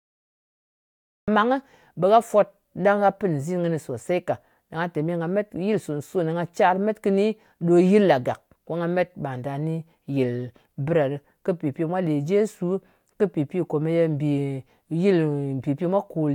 màng-màng ɓe gha fwot ɗang gha pɨn nzin kɨnɨ sosey ka. Ɓa gha te me nga met yɨl sòn-sòn nga cyar met kɨni ɗo yɨl ɗa gàk. Ko nga met ɓa nda ni yɨl bɨ ɗa ɗɨ, kɨ pìpi mwa kòl